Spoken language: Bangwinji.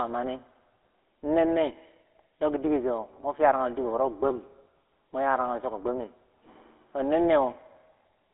mani, nenne dok chike cho mun fiyaragum dike wuro gwam, mue yaraguchi ko gwameh, nenne